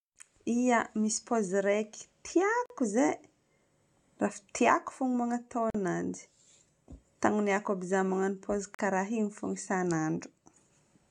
Ia. Misy pôzy raiky tiako izay afa tiako fôgna magnatao ananjy. Tagnoniako aby zaho magnano pôzy karaha igny fô isan'andro